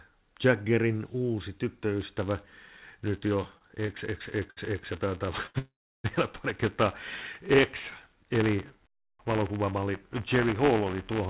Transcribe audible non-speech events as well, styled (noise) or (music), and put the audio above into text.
Jaggerin uusi tyttöystävä, nyt jo XXXX ja taitaa olla (laughs) vielä pari kertaa X, eli valokuvamalli Jerry Hall oli tuohon aikaan hänen